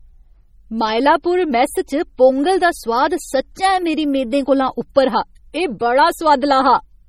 Mylapore mess च पोंगल दा सोआद सच्चैं मेरी मेदें कोला उप्पर हा। एह् बड़ा सोआदला हा।